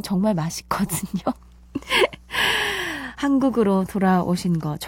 정말 맛있거든요. 한국으로 돌아오신 거